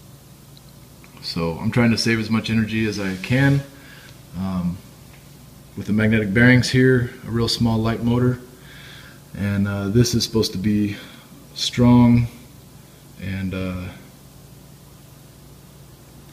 So I'm trying to save as much energy as I can. Um, with the magnetic bearings here, a real small light motor. And uh, this is supposed to be strong and uh,